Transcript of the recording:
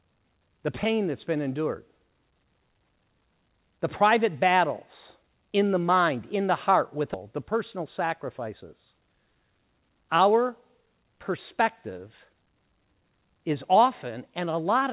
the pain that's been endured the private battles in the mind, in the heart, with people, the personal sacrifices. Our perspective is often and a lot